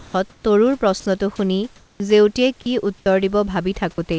পথত তৰুৰ প্ৰশ্নটো শুনি জেউতীয়ে কি উত্তৰ দিব ভাৱি থাকোঁতেই